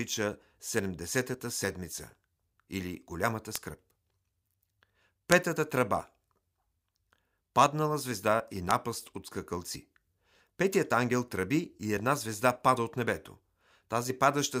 нарича 70-та седмица или голямата скръп. Петата тръба Паднала звезда и напаст от скакалци. Петият ангел тръби и една звезда пада от небето. Тази падаща